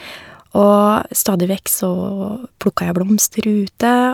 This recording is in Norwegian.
Og stadig vekk så plukka jeg blomster ute.